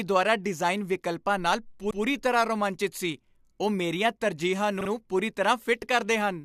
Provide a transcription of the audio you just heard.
ਦੁਆਰਾ ਡਿਜ਼ਾਈਨ ਵਿਕਲਪਾਂ ਨਾਲ ਪੂਰੀ ਤਰ੍ਹਾਂ ਰੋਮਾਂਚਿਤ ਸੀ। ਉਹ ਮੇਰੀਆਂ ਤਰਜੀਹਾਂ ਨੂੰ ਪੂਰੀ ਤਰ੍ਹਾਂ ਫਿੱਟ ਕਰਦੇ ਹਨ!